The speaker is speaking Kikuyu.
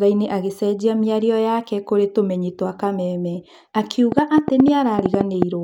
thuthainĩ agĩcenjia mĩario yake kũrĩ tũmenyi twa Kameme, akĩuga atĩ nĩarariganĩirwo.